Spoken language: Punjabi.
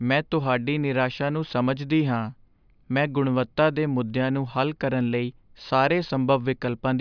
ਮੈਂ ਤੁਹਾਡੀ ਨਿਰਾਸ਼ਾ ਨੂੰ ਸਮਝਦੀ ਹਾਂ, ਮੈਂ ਗੁਣਵੱਤਾ ਦੇ ਮੁੱਦਿਆਂ ਨੂੰ ਹੱਲ ਕਰਨ ਲਈ ਸਾਰੇ ਸੰਭਵ ਵਿਕਲਪਾਂ ਦੀ